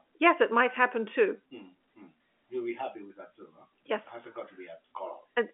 Yes, it might happen too. Mm, You'll be happy with that too, Yes. has got to be a color.